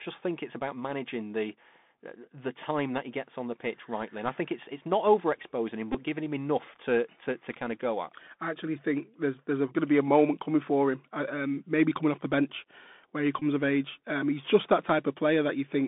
just think it's about managing the the time that he gets on the pitch rightly. And I think it's it's not overexposing him, but giving him enough to, to, to kind of go at. I actually think there's there's going to be a moment coming for him, uh, um, maybe coming off the bench where he comes of age. Um, he's just that type of player that you think